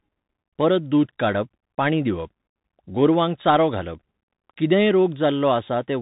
परत दूद काडप, पाणी दिवप. गोरवांक चारो घालप. कितेंय रोग जाल्लो आसा तें